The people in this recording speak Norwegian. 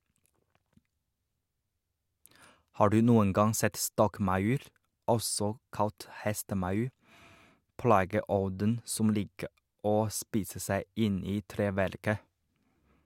Har du noen gang sett stokkmaur, også kalt hestemaur, plageånden som liker å spise seg inn i treverket?